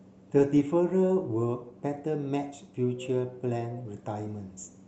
the deferral will better match future planned retirements